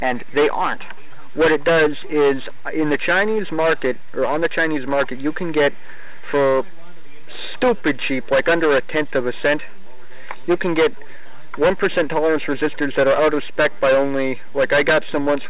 and they aren't what it does is in the Chinese market or on the Chinese market you can get for stupid cheap, like under a tenth of a cent. You can get 1% tolerance resistors that are out of spec by only, like I got some once